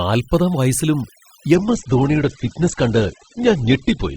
നാല്പതാം വയസ്സിലും M. S. ധോണിയുടെ fitness കണ്ട് ഞാൻ ഞെട്ടിപ്പോയി.